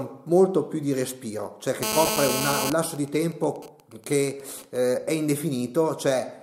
molto più di respiro, cioè che copre una, un lasso di tempo che eh, è indefinito, cioè